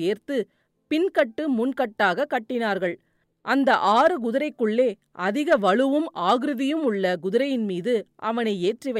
சேர்த்து பின்கட்டு முன்கட்டாக கட்டினார்கள் அந்த ஆறு குதிரைக்குள்ளே அதிக வலுவும் ஆகிருதியும் உள்ள குதிரையின் மீது அவனை ஏற்றி